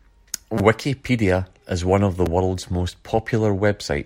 Wikipedia is one of the world's most popular websites,